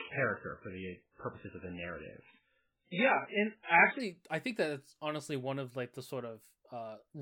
character for the purposes of the narrative. Yeah, and actually, I think that's honestly one of like the sort of uh,